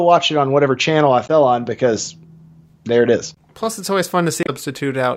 watch it on whatever channel I fell on because there it is. Plus, it's always fun to see substitute out